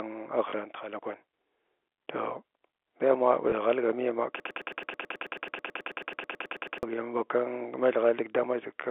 ghivan tihala kwan toh dama baghalgamiyama kyam ɓagyama ɓaga kun ki thigha thig damaʒhgk